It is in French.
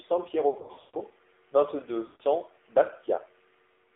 Sampiero Corso, vingt, deux cents, Bastia